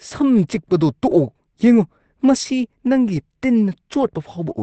ꯁꯝ ꯆꯤꯛꯄꯗꯣ ꯇꯣꯛꯑꯣ꯫ ꯌꯦꯡꯎ, ꯃꯁꯤ ꯅꯪꯒꯤ ꯇꯤꯟꯅ ꯆꯣꯠꯄ ꯐꯥꯎꯕ